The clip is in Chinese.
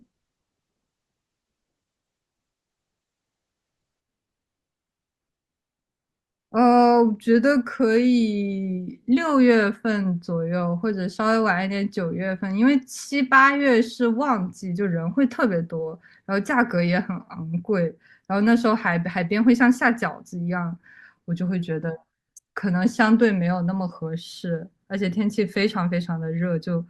呃，我觉得可以六月份左右，或者稍微晚一点九月份，因为七八月是旺季，就人会特别多，然后价格也很昂贵，然后那时候海海边会像下饺子一样，我就会觉得可能相对没有那么合适，而且天气非常非常的热，就